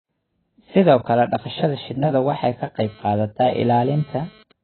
Sidoo kale, dhaqashada shinnidu waxay ka qayb qaadataa ilaalinta